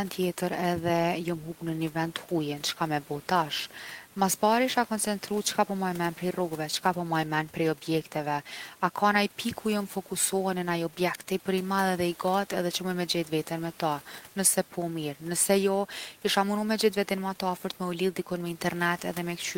tjetër edhe jom hup në ni ven t’hujin, çka me bo tash? Mas pari isha koncetru çka po maj n’men prej rrugve, çka po maj n’men prej objekteve. A ka naj pikë ku jom fokusu unë, naj objekt tepër i madh edhe i gat’ edhe që muj me gjet’ veten me to. Nëse po mirë, nëse jo isha munu me gjetë venin ma t’afërt me u lidh dikun me internet edhe me kqyr